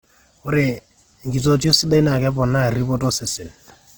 ore enkitotio sidai naa keponaa eripoto osesen